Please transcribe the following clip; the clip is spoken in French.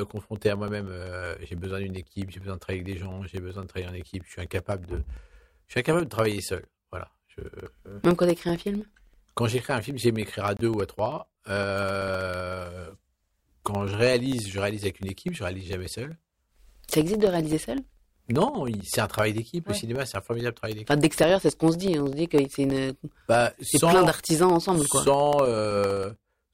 confronté à moi-même. Euh, j'ai besoin d'une équipe, j'ai besoin de travailler avec des gens, j'ai besoin de travailler en équipe. Je suis incapable de, je suis incapable de travailler seul. Voilà. Je... Euh, Même quand j'écris un film Quand j'écris un film, j'aime écrire à deux ou à trois. Quand je réalise, je réalise avec une équipe, je réalise jamais seul. Ça existe de réaliser seul Non, c'est un travail d'équipe. au Le cinéma, c'est un formidable travail d'équipe. Enfin, d'extérieur, c'est ce qu'on se dit. Hein. On se dit que c'est une... Bah, plein d'artisans ensemble. Quoi. Sans,